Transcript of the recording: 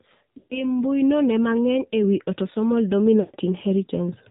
mbui no ne mang'eny e wi autosomal dominant inheritance